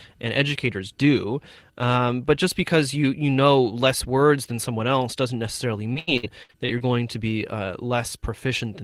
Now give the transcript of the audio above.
and educators do. Um, but just because you you know less words than someone else doesn't necessarily mean that you're going to be uh, less proficient than